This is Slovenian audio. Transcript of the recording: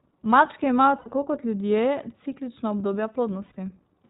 Mačke imajo, tako kot ljudje, ciklična obdobja plodnosti.